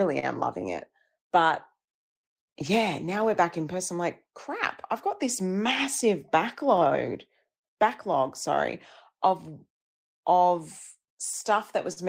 really am loving it. But yeah, now we're back in person. I'm like, crap, I've got this massive backlog, backlog, sorry, of, of stuff that was